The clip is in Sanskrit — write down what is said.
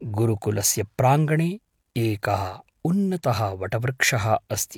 गुरुकुलस्य प्राङ्गणे एकःउन्नतः वटवृक्षः अस्ति।